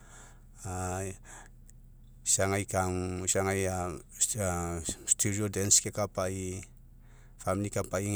isagai kagu, isagai kapai gefa